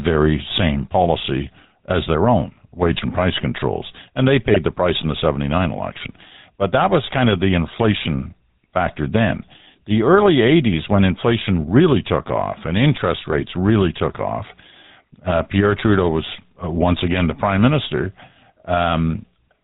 very same policy as their own wage and price controls. And they paid the price in the 79 election. But that was kind of the inflation factor then. The early 80s, when inflation really took off and interest rates really took off, uh, Pierre Trudeau was uh, once again the prime minister. Um,